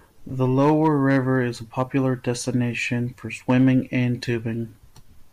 The lower river is a popular destination for swimming and tubing.